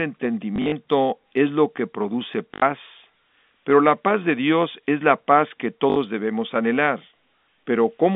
entendimiento es lo que produce paz, pero la paz de Dios es la paz que todos debemos anhelar. Pero ¿cómo